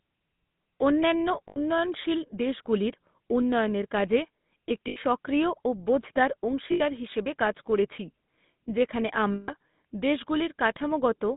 অন্যান্য উন্নয়নশীল দেশগুলির উন্নয়নের কাজে একটি সক্রিয় ও বোঝদার অংশীদার হিসেবে কাজ করেছি, যেখানে আমরা দেশগুলির কাঠামোগত